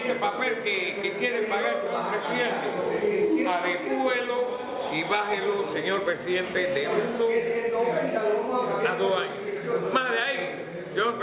Ese papel que, que quiere pagar el presidente, adecúelo y bájelo, señor presidente, de uno a dos años. Más de ahí, señor